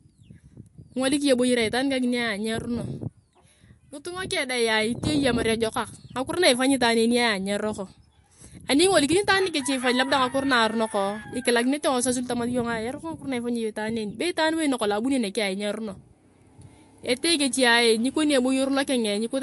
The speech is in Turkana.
kingolik iyong eboyer aitaan kanginia nyeruno ngitunga keng olea itee iyong atamar ejokak ngakiro na ipanyi itaan enia nyeroko ani ingoliki itaaan nikech ipanyi labda ngakiro na ipanyea iyong itaan en be itaan bo en nakolong abunio nekea nyeruno kite kechia nikoni eboyer lokeng nyikote